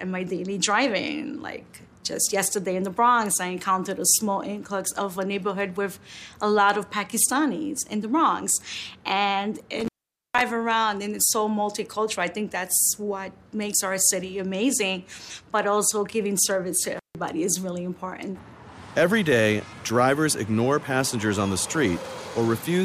in my daily driving, like just yesterday in the Bronx, I encountered a small influx of a neighborhood with a lot of Pakistanis in the Bronx. And, and drive around and it's so multicultural. I think that's what makes our city amazing, but also giving service to everybody is really important. Every day, drivers ignore passengers on the street or refuse